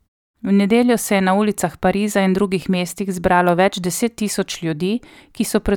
V nedeljo se je na ulicah Pariza in drugih mest zbralo več deset tisoč ljudi, ki so